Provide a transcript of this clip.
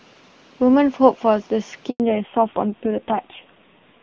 women for hope for skin that soft on to the touch